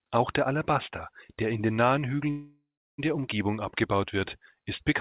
Auch der Alabaster, der in den nahen Hügeln der Umgebung abgebaut wird, ist